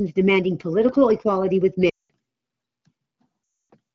demanding political equality with men.